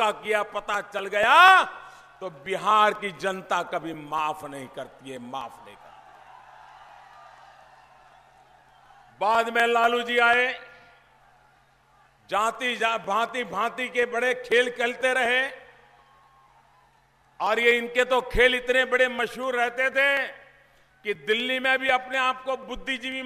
किया पता चल गया तो बिहार की जनता कभी माफ नहीं करती है माफ नहीं करती बाद में लालू जी आए जाति जा, भांति भांति के बड़े खेल खेलते रहे और ये इनके तो खेल इतने बड़े मशहूर रहते थे कि दिल्ली में भी अपने आप को बुद्धिजीवी